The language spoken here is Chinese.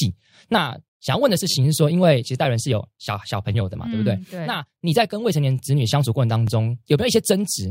那想要问的事情是说，因为其实大人是有小小朋友的嘛，对不对？那你在跟未成年子女相处过程当中，有没有一些争执？